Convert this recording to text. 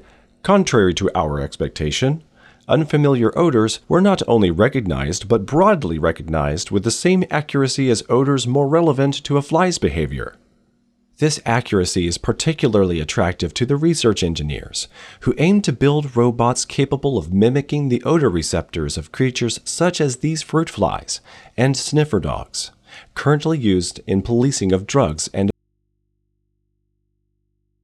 contrary to our expectation, unfamiliar odors were not only recognized but broadly recognized with the same accuracy as odors more relevant to a fly's behavior. This accuracy is particularly attractive to the research engineers, who aim to build robots capable of mimicking the odor receptors of creatures such as these fruit flies and sniffer dogs, currently used in policing of drugs and goal